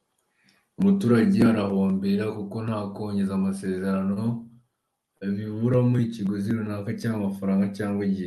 Umuturage arahahombera kuko nta kongeza amasezerano biburamo ikiguzi runaka cyaba amafaranga cyangwa igihe.